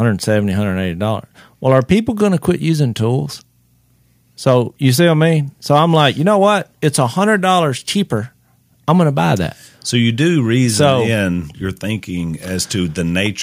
170, 180 dollars. Well, are people going to quit using tools? So you see what I mean? So I'm like, you know what? It's a hundred dollars cheaper. I'm going to buy that. So you do reason so, in your thinking as to the nature